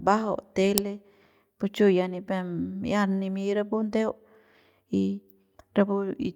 mbajau tele pus chu ya nipem mi'ia nimy rapu ndeu y rapu y